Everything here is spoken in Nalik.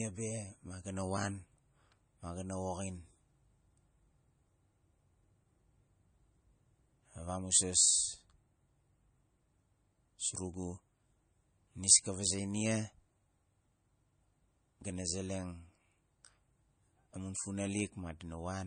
be ma ga na wan ma ga na woxin a vamuzas surugu nis ka vazei nia ga na zeleng amun funalik madina wan